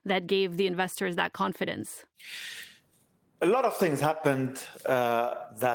that gave the investors that confidence? A lot of things happened uh, that